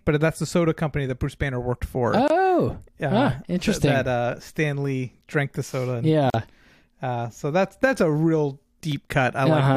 but that's the soda company that Bruce Banner worked for. Oh, uh, interesting. That uh, Stan Lee drank the soda. And, yeah. Uh, so that's that's a real deep cut. I uh-huh. like